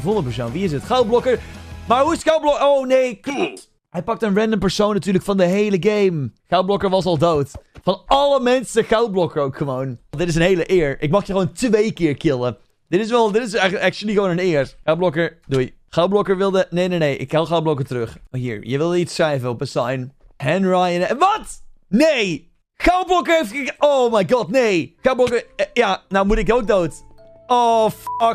volgende persoon. Wie is het? Goudblokker. Maar hoe is Goudblokker? Oh nee, hmm. Hij pakt een random persoon natuurlijk van de hele game. Goudblokker was al dood. Van alle mensen Goudblokker ook gewoon. Dit is een hele eer. Ik mag je gewoon twee keer killen. Dit is wel, dit is actually gewoon een eer. Goudblokker, doei. Goudblokker wilde... Nee, nee, nee. Ik hou Goudblokker terug. Oh, hier, je wilde iets schrijven op een sign. En Ryan... Wat? Nee! Goudblokker heeft... Oh my god, nee! Goudblokker... Eh, ja, nou moet ik ook dood. Oh, fuck,